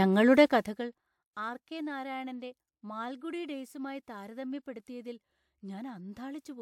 ഞങ്ങളുടെ കഥകൾ R. K. നാരായണന്‍റെ മാൽഗുഡി ഡേയ്‌സുമായി താരതമ്യപ്പെടുത്തിയതിൽ ഞാൻ അന്ധാളിച്ചുപോയി!